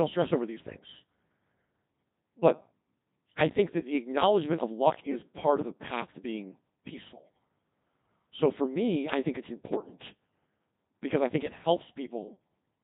don't stress over these things. But I think that the acknowledgement of luck is part of the path to being peaceful. So for me, I think it's important because I think it helps people